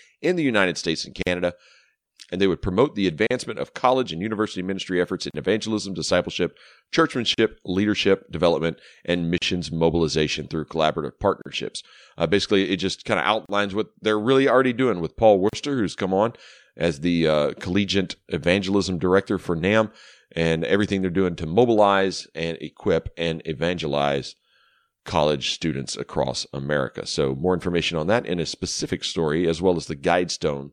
in the United States and Canada, and they would promote the advancement of college and university ministry efforts in evangelism, discipleship, churchmanship, leadership, development, and missions mobilization through collaborative partnerships. Uh, basically, it just kind of outlines what they're really already doing with Paul Worcester, who's come on as the uh, collegiate evangelism director for NAM, and everything they're doing to mobilize and equip and evangelize college students across America. So, more information on that in a specific story, as well as the Guidestone